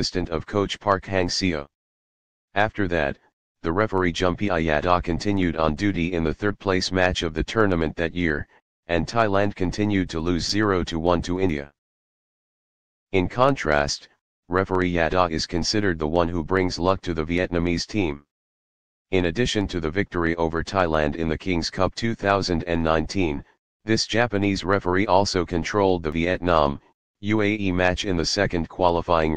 assistant of coach Park Hang-seo. After that, the referee Jumpei Iida ah continued on duty in the third-place match of the tournament that year, and Thailand continued to lose 0-1 to India. In contrast, referee Iida ah is considered the one who brings luck to the Vietnamese team. In addition to the victory over Thailand in the Kings Cup 2019, this Japanese referee also controlled the Vietnam, UAE match in the second qualifying